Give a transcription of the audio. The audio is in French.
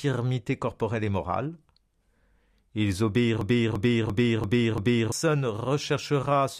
infirmités corporelles et morales, ils obéiront personne recherchera ce